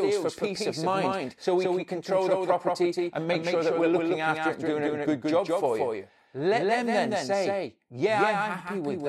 deals for peace of mind so we can control the property and make sure that we're looking after it and doing a good job for you. Let them then say, yeah, I'm happy with